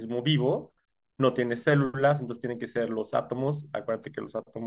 vivo, no tiene células, entonces tienen que ser los átomos. Acuérdate que los átomos